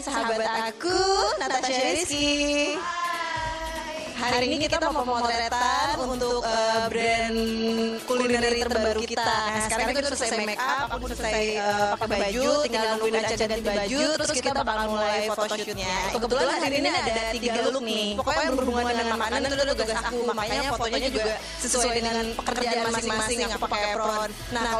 sahabat aku Natasha Rizky. Hai. Hari ini kita mau pemotretan untuk uh, brand kulineri terbaru kita. Nah, sekarang kita udah selesai make up, aku udah selesai uh, pakai baju, tinggal nungguin aja ganti baju, terus kita bakal mulai photoshootnya. Kebetulan hari ini ada tiga look nih. Pokoknya yang berhubungan dengan makanan itu udah tugas aku, makanya fotonya juga sesuai dengan pekerjaan masing-masing. Aku pakai apron. Nah, kalau